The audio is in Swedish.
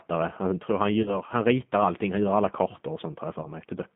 författare. Han tror han gör, han ritar allting, han gör alla kartor och sånt har jag för mig till böcker